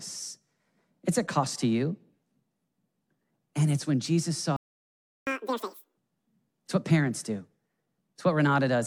It's a cost to you. And it's when Jesus saw their faith. It's what parents do. It's what Renata does